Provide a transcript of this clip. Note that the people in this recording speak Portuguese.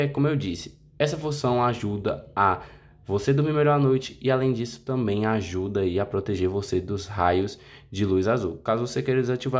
é como eu disse, essa função ajuda a você dormir melhor à noite e além disso também ajuda aí a proteger você dos raios de luz azul. Caso você queira desativar,